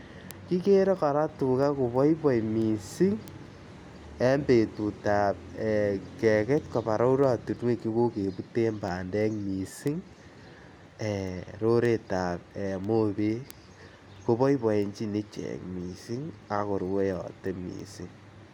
kigere koraa tuga koboiboi missing en betutab keget kobaa rorotinwek che kokebuten bandek missing ee roretab mobek ko boiboenjin ichek missing ako rwoyote missing